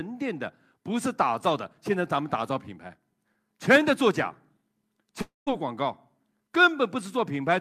淀的，不是打造的。现在咱们打造品牌，全在作假，全做广告，根本不是做品牌，